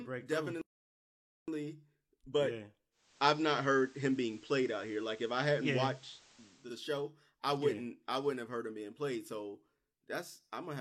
him definitely, but. I've not heard him being played out here. Like if I hadn't yeah. watched the show, I wouldn't yeah. I wouldn't have heard him being played. So that's I'm gonna